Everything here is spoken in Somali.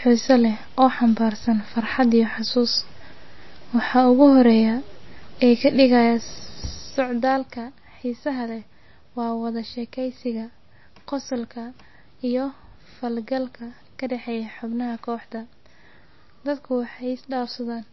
xiiso leh oo xambaarsan farxad iyo xusuus. Waxa ugu horreeya ee ka dhigaya socdaalka xiisaha leh waa wada sheekaysiga, qosolka, iyo la falgalka ka dhexeeya xubnaha kooxda. Dadku waxay isdhaafsadaan